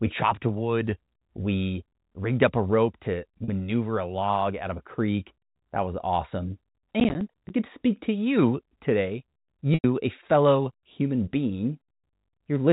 we chopped wood, we rigged up a rope to maneuver a log out of a creek. That was awesome. And I get to speak to you today, you, a fellow human being. You're